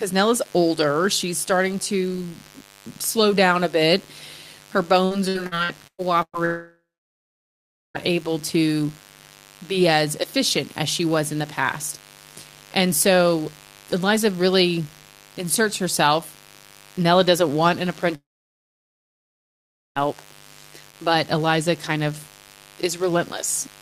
because Nella's older. She's starting to slow down a bit. Her bones are not cooperating. able to be as efficient as she was in the past. And so Eliza really inserts herself Nella doesn't want an apprentice. help. But Eliza kind of is relentless